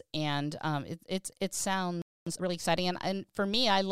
and um, it, it, it sounds really exciting and, and for me i